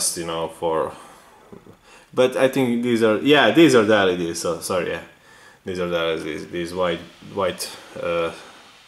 you know for but I think these are yeah these are the LEDs so sorry yeah these are the LEDs these white white uh,